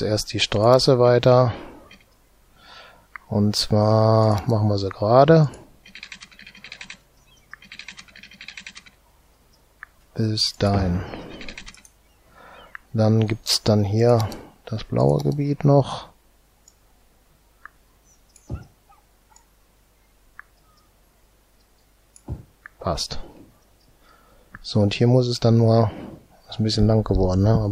erst die Straße weiter. Und zwar machen wir sie gerade. Bis dahin. Dann gibt es dann hier das blaue Gebiet noch. Passt. So, und hier muss es dann nur... Ist ein bisschen lang geworden, ne?